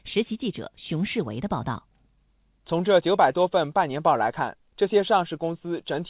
实习记者熊世维的报道。从这九百多份半年报来看。这些上市公司整体